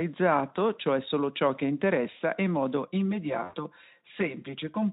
personalizzato, cioè solo ciò che interessa, e in modo immediato, semplice con